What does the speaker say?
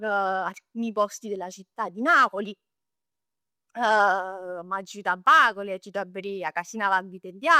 alcuni posti d' 'a città di Napoli. M'aggio jut a Bacoli, m'aggio jut a verè 'a Casina Vanvitelliana.